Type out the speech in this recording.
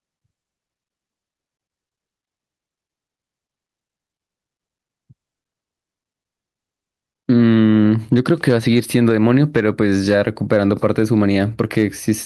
Mm, yo creo que va a seguir siendo demonio, pero pues ya recuperando parte de su humanidad, porque si